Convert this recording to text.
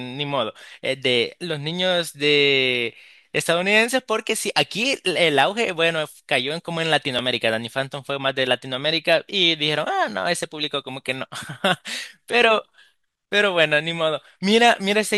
ni modo, eh, de los niños de estadounidenses, porque sí, aquí el el auge, bueno, cayó en como en Latinoamérica, Danny Phantom fue más de Latinoamérica y dijeron, ah, no, ese público como que no. Pero pero bueno, ni modo. Mira, mira,